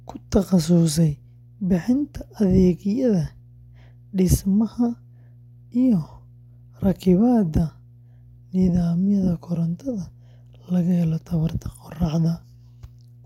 ku takhasusay bixinta adeegyada dhismaha iyo rakibaadda nidaamyada korontada laga helo tamarta qoraxda,